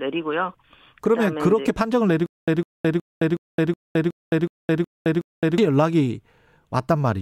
내리고요. 그러면 그렇게 판정을 내리고 연락이 왔단 말이죠.